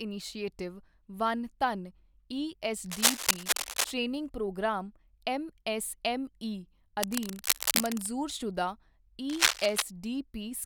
initiative Van Dhan ESDP training programme MSME ਅਧੀਨ ਮਨਜ਼ੂਰਸ਼ੁਦਾ ESDP